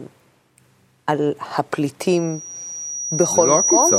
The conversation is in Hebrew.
על הפליטים בכל זה לא מקום. זה